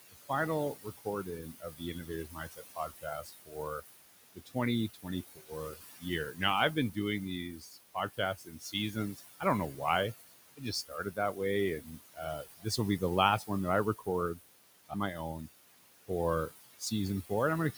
the final recording of the Innovators Mindset podcast for the 2024 year. Now, I've been doing these podcasts in seasons. I don't know why. I just started that way, and uh, this will be the last one that I record on my own for season four. And I'm going to